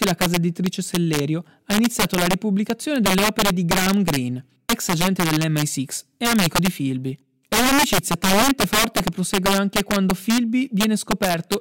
la casa editrice Sellerio ha iniziato la ripubblicazione delle opere di Graham Greene, ex agente dell'MI6 e amico di Philby. È un'amicizia talmente forte che prosegue anche quando Philby viene scoperto